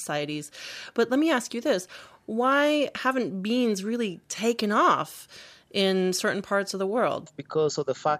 societies. But let me ask you this why haven't beans really taken off? in certain parts of the world? Because of the fact